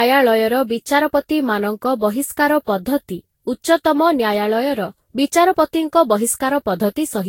ଉଚ୍ଚନ୍ୟାୟଳୟର ବିଚାରପତିମାନଙ୍କ ବହିଷ୍କାର ପଦ୍ଧତି, ଉଚ୍ଚତମ ନ୍ୟାୟାଳୟର ବିଚାରପତିଙ୍କ ବିହିଷ୍କାର ପଦ୍ଧତି